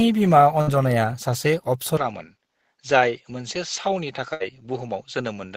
बिमा अन्जनाया सासे अप्सरामोन, जाय मोनसे सावनि थाखाय बुहुमाव जोनोम मोनदोंमोन।